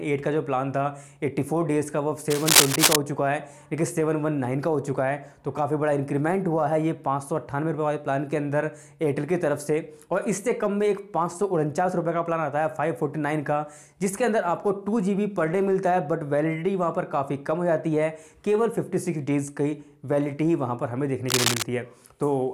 eight का जो plan था एट्टी फोर डेज़ का वो सेवन ट्वेंटी का हो चुका है लेकिन सेवन वन नाइन का हो चुका है तो काफ़ी बड़ा इंक्रीमेंट हुआ है ये पाँच सौ अट्ठानवे रुपये वाले प्लान के अंदर एयरटेल की तरफ से और इससे कम में एक पाँच सौ का प्लान आता है 549 का जिसके अंदर आपको टू जी पर डे मिलता है बट वैलिडिटी वहाँ पर काफ़ी कम हो जाती है केवल 56 सिक्स डेज़ की वैलिडिटी ही वहाँ पर हमें देखने के लिए मिलती है तो